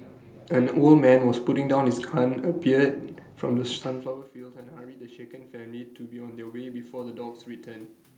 an old man who was putting down his gun appeared from the sunflower fields and hurried the shaken family to be on their way before the dogs return